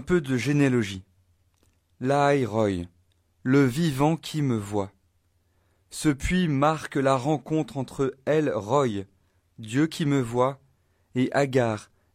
peu de généalogie. Roy, le vivant qui me voit. Ce puits marque la rencontre entre El Roy, Dieu qui me voit, et Agar,